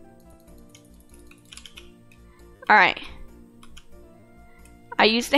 Alright. I used the